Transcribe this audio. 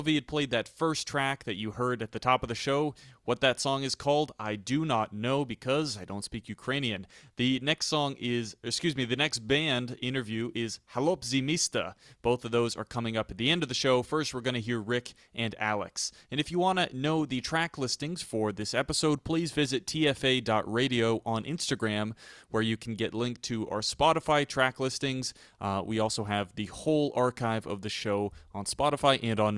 played that first track that you heard at the top of the show, what that song is called, I do not know because I don't speak Ukrainian. The next song is, excuse me, the next band interview is Hloptsi Z Mista. Both of those are coming up at the end of the show. First, we're going to hear Rick and Alex. And if you want to know the track listings for this episode, please visit tfa.radio on Instagram, where you can get linked to our Spotify track listings. Uh, we also have the whole archive of the show on Spotify and on